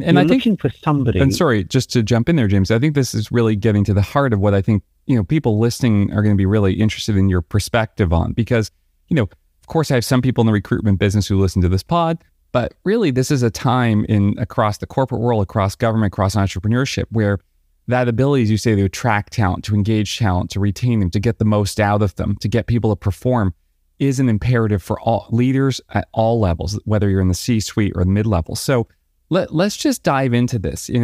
and I think, for somebody. And sorry, just to jump in there, James, I think this is really getting to the heart of what I think, you know, people listening are going to be really interested in your perspective on because, you know, of course I have some people in the recruitment business who listen to this pod, but really this is a time in across the corporate world, across government, across entrepreneurship where that ability, as you say, to attract talent, to engage talent, to retain them, to get the most out of them, to get people to perform is an imperative for all leaders at all levels, whether you're in the C suite or the mid level. So let, let's just dive into this. You